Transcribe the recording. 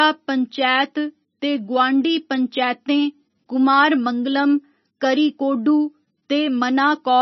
पंचैत ते गुआंढी पंचैतें कुमारमंगलम, करिकोडु ते मनाकौड